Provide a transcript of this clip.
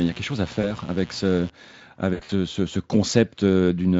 il y a quelque chose à faire avec ce, avec ce, concept d'une...